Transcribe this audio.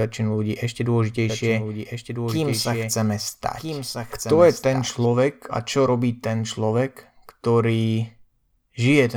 väčšinu ľudí ešte dôležitejšie, kým sa chceme stať. Kto je ten človek a čo robí ten človek, ktorý žije ten